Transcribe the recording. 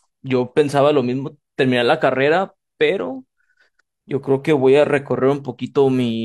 yo pensaba lo mismo, terminar la carrera, pero yo creo que voy a recorrer un poquito mi,